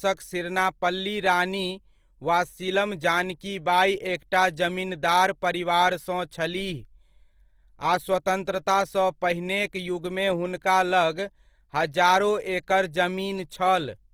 सिरनापल्ली रानी वा सीलम जानकी बाइ एकटा जमिनदार परिवारसँ छलीह आ स्वतंत्रतासँ पहिनेक युगमे हुनका लग हजारो एकड़ जमीन छल।